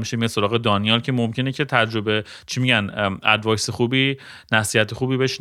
میشه میره سراغ دانیال که ممکنه که تجربه چی میگن ادوایس خوبی نصیحت خوبی بهش